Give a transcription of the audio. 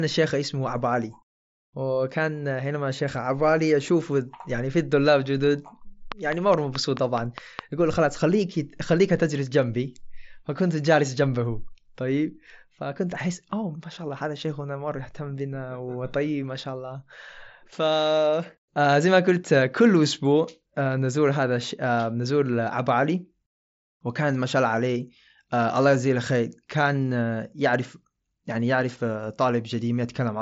الشيخ اسمه عبالي وكان حينما الشيخ عبالي أشوف يعني في الدولاب جدد يعني مره مبسوط طبعا يقول خلاص خليك خليك تجلس جنبي فكنت جالس جنبه طيب فكنت احس اوه ما شاء الله هذا شيخنا مره يهتم بنا وطيب ما شاء الله ف آه، زي ما قلت كل اسبوع آه، نزور هذا نزور ابو علي وكان ما شاء الله عليه آه الله يجزيه الخير كان آه يعرف يعني يعرف آه طالب قديم يتكلم